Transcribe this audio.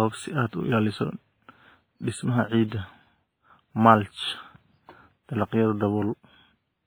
habab si aad u ilaaliso dhismaha ciidda (mulch, dalagyada dabool)